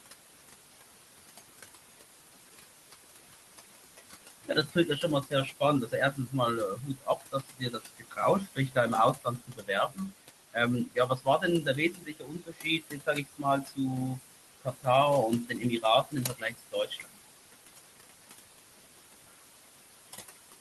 Ja, das tönt ja schon mal sehr spannend. Also erstens mal äh, Hut ab, dass du dir das getraust, dich da im Ausland zu bewerben. Ähm, ja, was war denn der wesentliche Unterschied, jetzt sage ich es mal, zu Katar und den Emiraten im Vergleich zu Deutschland?